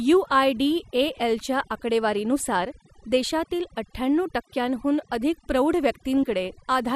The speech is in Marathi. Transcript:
य़ूआयडीएएलच्या आकडेवारीनुसार, देशातील अठ्ठ्याण्णऊ टक्क्यांहून अधिक प्रौढ व्यक्तींकडे आधार